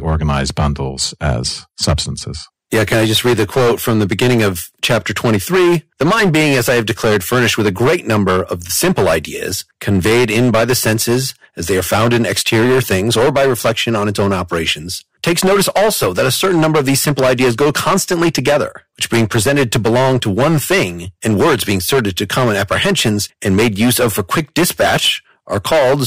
organized bundles as substances. Yeah, can I just read the quote from the beginning of chapter 23? The mind being, as I have declared, furnished with a great number of the simple ideas conveyed in by the senses as they are found in exterior things or by reflection on its own operations, takes notice also that a certain number of these simple ideas go constantly together, which being presented to belong to one thing and words being suited to common apprehensions and made use of for quick dispatch are called